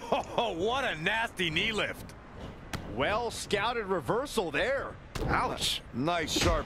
Oh, what a nasty knee lift. Well-scouted reversal there. Ouch. Nice sharp